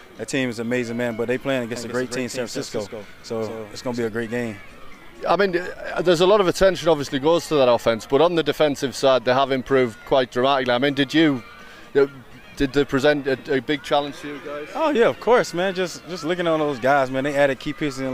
that team is amazing, man. But they playing against a great team, San Francisco, so it's gonna be a great game. I mean, uh, there's a lot of attention obviously goes to that offence, but on the defensive side, they have improved quite dramatically. I mean, did you? Uh, did they present a, a big challenge to you guys? Oh yeah, of course, man. Just just looking on those guys, man. They added key pieces in